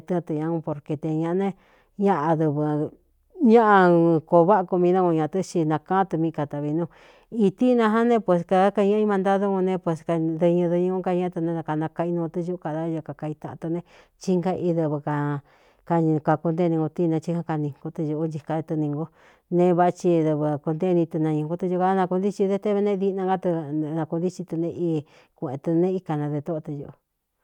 tɨ́ɨn tɨ ña un porke tē ñaꞌane ñaꞌadɨvɨ ñáꞌ kōo váꞌa ku mii dá kun ñātɨ́ xi nakaán tu mí katavi nu ītí ina ján ne pues kadá ka ñɨꞌa i mantadó uune pues kdɨñɨ dɨñɨú kañɨꞌé tɨ né nakanakaꞌí nuu tɨ́ ñuꞌu kadáyo kakai ta ta ne tsi nga i dɨvɨ akañɨkākuntéeni ngutina chi kán kaninkun tɨ ñūꞌu nchika e tɨni ngu ne vátsi dɨvɨ kuntée ni tɨnañūkun tɨ ukaa nakūntítsi de téveneꞌe diꞌna ná tɨ na kūntítsi tu ne íi kueꞌēn tɨ ne íkānade tóꞌo tɨ ño.